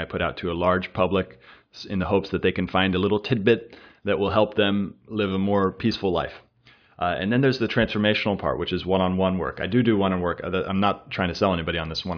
I put out to a large public in the hopes that they can find a little tidbit that will help them live a more peaceful life. Uh, and then there's the transformational part, which is one-on-one work. I do do one-on-one work. I'm not trying to sell anybody on this